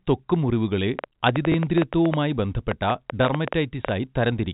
ത്വക്ക് മുറിവുകളെ അജിതേന്ദ്രിയത്വവുമായി ബന്ധപ്പെട്ട ഡെർമറ്റൈറ്റിസായി തരംതിരിക്കണം.